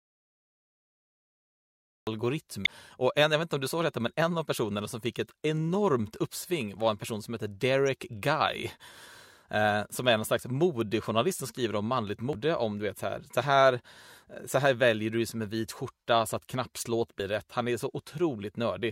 algoritm. Och en, jag vet inte om du såg detta, men en av personerna som fick ett enormt uppsving var en person som heter Derek Guy eh, som är en slags modejournalist som skriver om manligt mode. Om du vet så här, så här, så här väljer du som en vit skjorta så att knappslåt blir rätt. Han är så otroligt nördig.